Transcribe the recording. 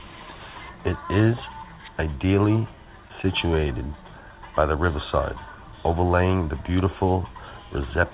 It is ideally situated by the riverside overlying the beautiful Rusape